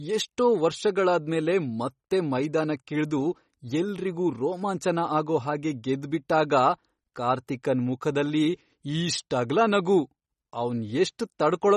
ಎಷ್ಟೋ ವರ್ಷಗಳಾದ್ಮೇಲೆ ಮತ್ತೆ ಮೈದಾನಕ್ಕಿಳ್ದು ಎಲ್ರಿಗೂ ರೋಮಾಂಚನ ಆಗೋ ಹಾಗೆ ಗೆದ್ಬಿಟ್ಟಾಗ ಕಾರ್ತೀಕನ್ ಮುಖದಲ್ಲಿ ಈ..ಷ್ಟ್ಅಗಲ ನಗು.. ಅವ್ನ್ ಎಷ್ಟ್